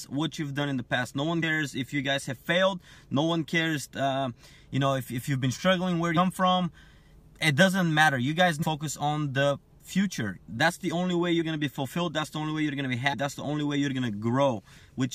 what you've done in the past. No one cares if you guys have failed. No one cares, uh, you know, if, if you've been struggling, where come from. It doesn't matter. You guys focus on the future. That's the only way you're going to be fulfilled. That's the only way you're going to be happy. That's the only way you're going to grow, which